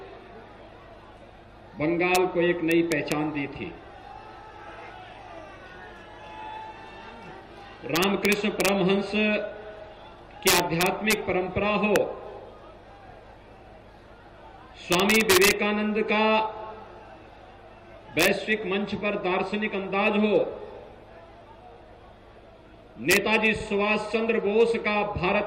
बंगाल को एक नई पहचान दी थी रामकृष्ण परमहंस की आध्यात्मिक परंपरा हो स्वामी विवेकानंद का वैश्विक मंच पर दार्शनिक अंदाज हो नेताजी सुभाष चंद्र बोस का भारत